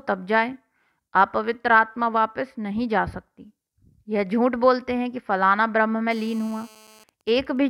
तब जाए अपवित्र आत्मा वापस नहीं जा सकती यह झूठ बोलते हैं कि फलाना ब्रह्म में लीन हुआ एक भी